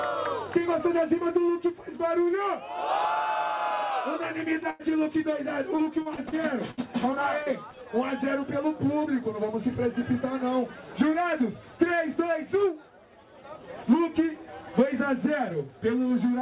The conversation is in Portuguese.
Quem gostou da cima do Luke faz barulho! Unanimidade, Luke 2 a 0 Luke 1 a 0 Ronaê, 1 a 0 pelo público, não vamos se precipitar não. Jurados, 3, 2, 1. Luke 2 a 0 pelo jurado